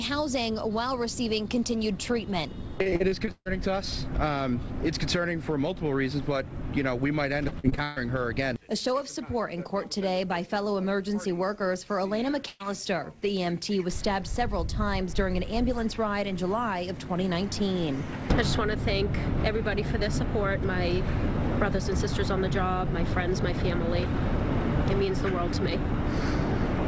housing while receiving continued treatment. It, it is concerning to us. Um, it's concerning for multiple reasons, but, you know, we might end up encountering her again. A show of support in court today by fellow emergency workers for Elena McAllister. The EMT was stabbed several times during an ambulance ride in July of 2019. I just want to thank everybody for their support, my brothers and sisters on the job, my friends, my family. It means the world to me.